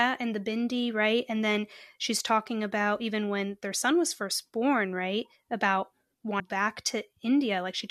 and the bindi, right? And then she's talking about even when their son was first born, right? About wanting back to India. Like she